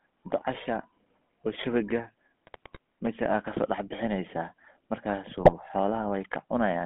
doocasho wuu shawiga mashaaka soo dhac-bixinaysa. Markaa suu xoola way ka cunayaan.